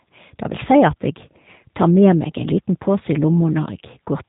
Det vil si at jeg tar med meg en liten pose i lomma når jeg går